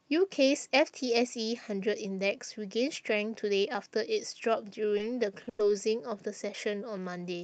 UK's F T S E Hundred Index regained strength today after its drop during the closing of the session on Monday